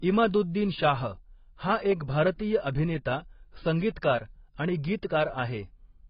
इमादुद्दीन शाह हा एक भारतीय अभिनेता, संगीतकार आणि गीतकार आहे.